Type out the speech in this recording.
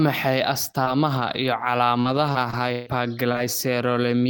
maxay astamaha iyo calaamadaha hyperglycerolemiaka?